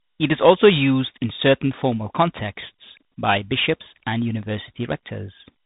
It is also used in certain formal contexts by bishops and university rectors.